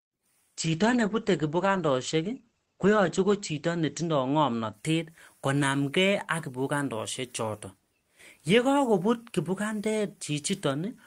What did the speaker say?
Chito nebute kibukandosiek koyoche ko chito netindo ngomnatet konamnge ak kibukandosie choto. Ye kakobut kibukandet chichiton,